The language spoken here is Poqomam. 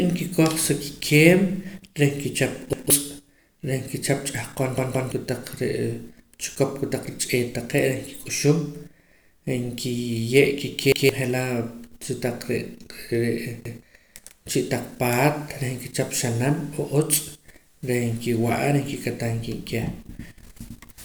nkikoj sa kikeem reh nkichap utz' reh nkichap ch'ahqon cha je' kotaq re'e chikop kotaq rich'eet taqee' reh nkik'uxum reh nkiye' kikeem je' laa' chitaq re' chi' taq paat reh nkichap xanan o utz' reh nkiwa'a reh nkikatam kiib' keh